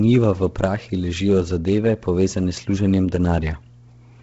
njiva v prahi ležijo zadeve, povezane s služenjem denarja.